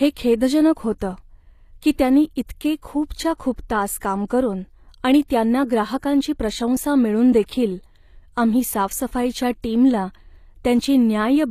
हे खेदजनक होतं की त्यांनी इतके खूपच्या खूप तास काम करून आणि त्यांना ग्राहकांची प्रशंसा मिळूनदेखील, आम्ही साफसफाईच्या टीमला त्यांची न्याय्य